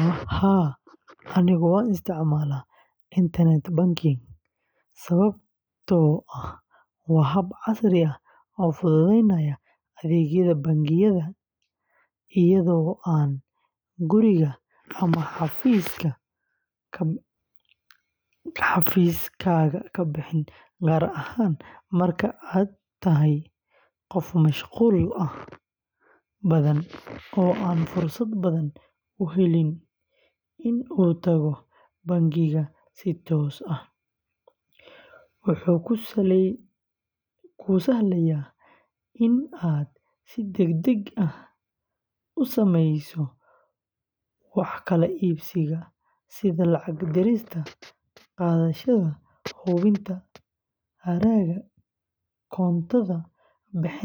Haa, anigu waan isticmaalaa internet banking sababtoo ah waa hab casri ah oo fududeynaya adeegyada bangiyada iyadoo aan gurigaaga ama xafiiskaaga ka bixin, gaar ahaan marka aad tahay qof mashquul badan oo aan fursad badan u helin in uu tago bangiga si toos ah, wuxuu kuu sahlayaa in aad si degdeg ah u samayso wax kala iibsiga, sida lacag dirista, qaadashada, hubinta hadhaaga koontada, bixinta